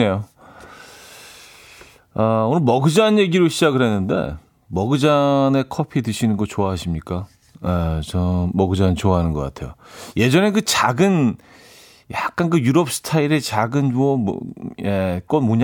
아, 오늘 머그잔 얘기로 시작을 했는데 머그잔에 커피 드시는 거 좋아하십니까? 아, 저 머그잔 좋아하는 것 같아요. 예전에 그 작은 약간 그 유럽 스타일의 작은 뭐, 뭐, 예, 꽃 문양도